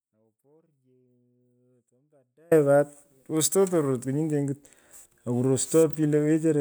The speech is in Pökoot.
pat rpostoi tororot knyinde angit. akurostoi pich lo wechora